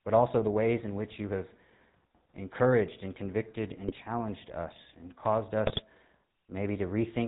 but also the ways in which you have encouraged and convicted and challenged us and caused us maybe to rethink